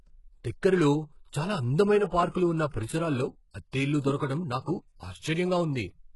దగ్గరలో చాలా అందమైన పార్కులు ఉన్న పరిసరాల్లో అద్దె ఇల్లు దొరకడం నాకు ఆశ్చర్యంగా ఉంది.